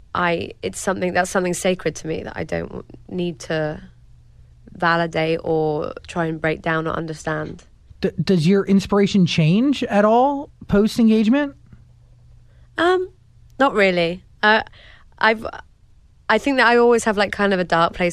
I it's something that's something sacred to me that I don't need to validate or try and break down or understand. D- does your inspiration change at all post engagement? Um, not really. Uh, I've I think that I always have like kind of a dark place